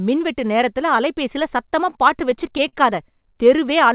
மின்வெட்டு நேரத்துல அலைபேசில சத்தமா பாட்டு வச்சு கேக்காத, தெருவே